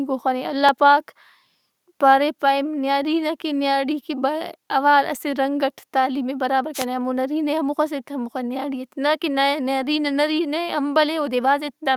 خن اے۔ اللہ پاک پارے پائہہ نیاڑی نا کہ نیاڑی کہ بہ- اوار اسہ رنگ اٹ تعلیم ئے برابر کرینے۔ ہمو نرینہ ئے ہموخس ایت ہموکس نیاڑی ئے ایت۔ نہ کہ نہ- نرینہ نرینہ اے امبل اے اودے بھاز ایت۔ دا